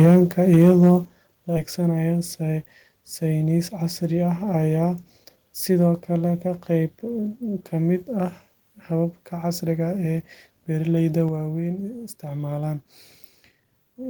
cayayaanka iyadoo la adeegsanayo saynis casri ah ayaa sidoo kale ah qayb ka mid ah hababka casriga ah ee beeraleyda waaweyn isticmaalaan.